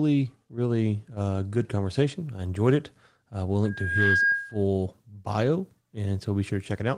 really uh, good conversation. I enjoyed it. Uh, we'll link to his full bio, and so be sure to check it out.